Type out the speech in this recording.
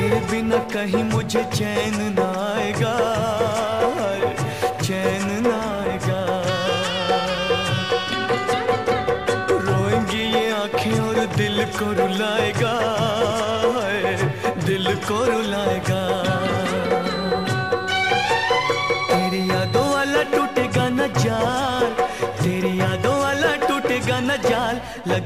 कहीं मुझे चैन ना आएगा चैन ना आएगा रोएंगी ये आंखें और दिल को रुलाएगा दिल को रुलाएगा तेरी यादों वाला टूटेगा न जाल तेरी यादों वाला टूटेगा न जाल लगा